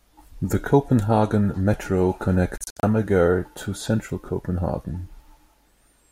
The Copenhagen Metro connects Amager to central Copenhagen.